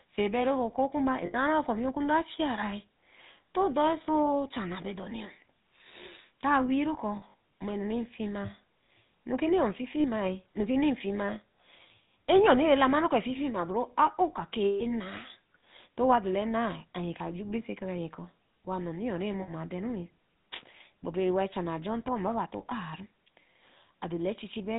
sai bae ra bae okofunba ra fiera eh ta weehru ko a nu fima. anu no fifma. nukuni fimah. Lamoru